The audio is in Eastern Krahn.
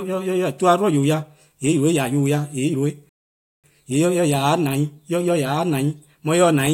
mu eh :ya tu-a 'dlu yuh :daa 'ya; eh :ya yuh :daa ya, :yee' eh :ya 'de :name, eh :ya 'de :name, mor eh se neh